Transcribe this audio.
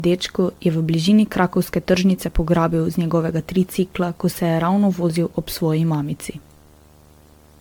dečku, je v bližini krakovske tržnice pograbil z njegovega tricikla, ko se je ravno vozil ob svoji mamici.